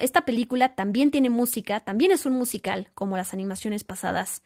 esta película también tiene música, también es un musical como las animaciones pasadas